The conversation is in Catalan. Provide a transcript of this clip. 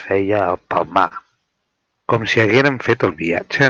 feia al Palmar, com si hagueren fet el viatge